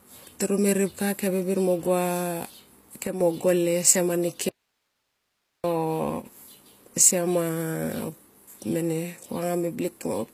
Toro me ripka kem birbir mo gua kem mo gole, siam mane ker siam ma mene anga mo blik mo